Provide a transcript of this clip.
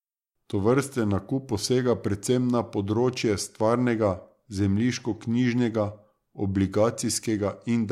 Tovrsten nakup posega predvsem na področje stvarnega, zemljiškoknjižnega, obligacijskega in